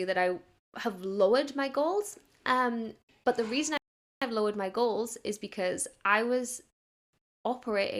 you that I have lowered my goals, um, but the reason I've lowered my goals is because I was operating